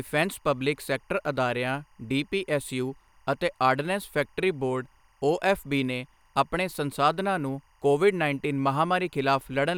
defence public sector ਅਦਾਰਿਆਂ DPSU ਅਤੇਆਰਡਨੈਂਸ factory board OFB ਨੇ ਆਪਣੇ ਸੰਸਾਧਨਾਂ ਨੂੰ ਕੋਵਿਡ ਉੱਨੀ ਮਹਾਮਾਰੀ ਖ਼ਿਲਾਫ਼ ਲੜਨ